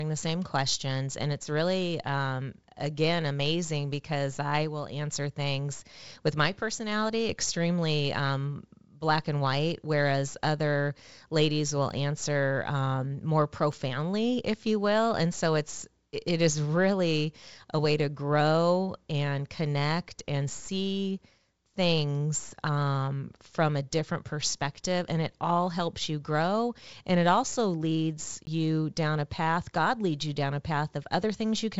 the same questions. And it's really, um, again, amazing because I will answer things with my personality extremely um, black and white, whereas other ladies will answer um, more profoundly, if you will. And so it's, it is really a way to grow and connect and see things um, from a different perspective, and it all helps you grow. And it also leads you down a path, God leads you down a path of other things you can